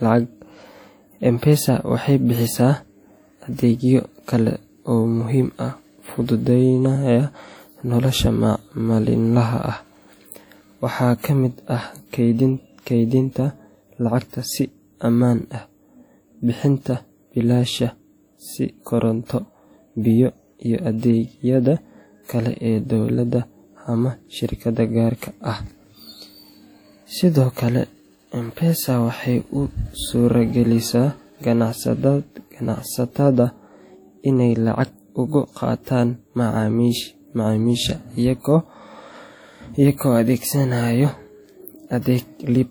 M-Pesa waxay bixisaa adeegyo kale oo muhiim ah oo fududeynaya nolosha maalinlaha ah. Waxaa ka mid ah kaydinta lacagta si ammaan ah, bixinta biilasha sida koronto, biyo, iyo adeegyada kale ee dowladda ama shirkadaha gaarka ah. Sidoo kale, M-Pesa waxay u suuragelisaa ganacsatada inay lacag uga qaataan macaamiisha iyagoo adeegsanaya adeega "Lipa